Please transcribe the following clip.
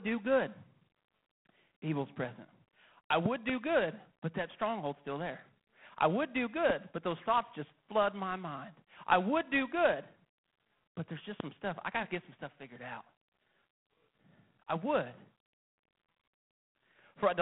do good, evil's present. I would do good, but that stronghold's still there. I would do good, but those thoughts just flood my mind. I would do good, but there's just some stuff. I got to get some stuff figured out. I would. For I